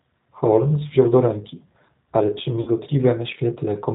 "Holmes wziął do ręki, ale przy migotliwem świetle